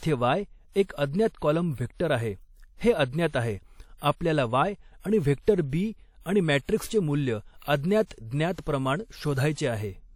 Y एक अज्ञात column vector आहे हे अज्ञात आहे आपल्याला वाय आणि व्हेक्टर बी आणि मॅट्रिक्सचे मूल्य अज्ञात ज्ञात प्रमाण शोधायचे आहे.